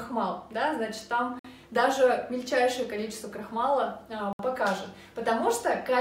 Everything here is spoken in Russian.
крахмал, да, значит там даже мельчайшее количество крахмала э, покажет. Потому что